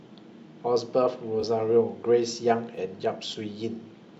Osbert Rozario Grace Young and Yap Su Yin